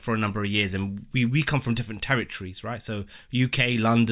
for a number of years, and we we come from different territories, right? So UK, London,